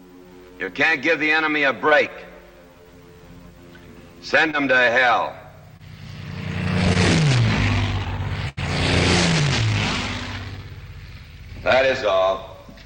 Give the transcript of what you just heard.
You can't give the enemy a break. Send them to hell. That is all.